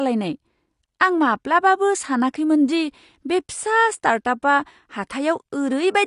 सालायनाय! आं माब्लाबाबो सानाखैमोनदि बे फिसा स्टार्टआपआ हाथाइआव ओरैबायदि